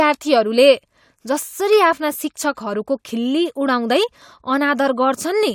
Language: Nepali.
विद्यार्थीहरूले जसरी आफ्ना शिक्षकहरूको खिल्ली उडाउँदै अनादर गर्छन् नि